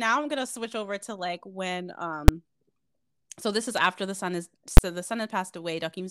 now I'm gonna switch over to like when um so this is after the son is so the son had passed away, was